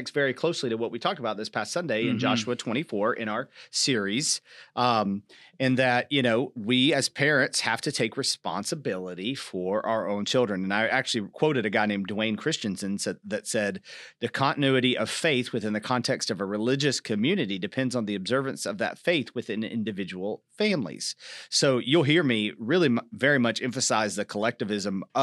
very closely to what we talked about this past Sunday mm-hmm. in Joshua 24 in our series. Um, in that, you know, we as parents have to take responsibility for our own children. And I actually quoted a guy named Duane Christensen that said, the continuity of faith within the context of a religious community depends on the observance of that faith within individual families. So you'll hear me really m- very much emphasize the collectivism